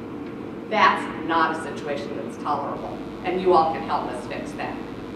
That's not a situation that's tolerable, and you all can help us fix that.